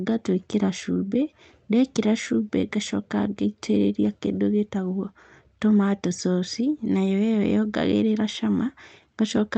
ngatwĩkĩra cumbĩ. Ndekĩra cumbĩ ngacoka ngaitĩrĩria kĩndũ gĩtagwo tomato sauce i, nayo ĩyo yongagĩrĩra cama. Ngacoka